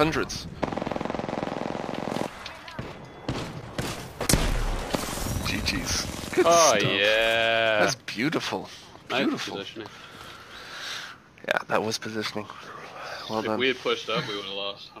Hundreds. Good oh stuff. yeah. That's beautiful. Beautiful. Nice yeah, that was positioning. Well if done. we had pushed up, we would have lost.